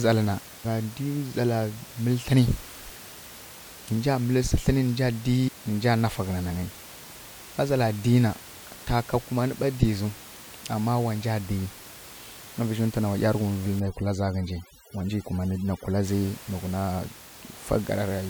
gha dǝ zala mǝl tlǝn nǝ nja mǝl tlǝn nja mǝl tlǝn nǝ nja kuma nǝ sǝ nǝ nja nafa ghana ma zala dǝ nǝ ta ka kuma mba dzǝ na nja wa nja wa ˈyaraghumǝ vǝl na kula za ghǝza ghǝnji jagha wa nja dǝ nǝ ghunǝ fari